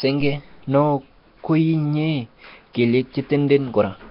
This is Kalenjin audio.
Senge, noo koyinye kelyek chetenden kora.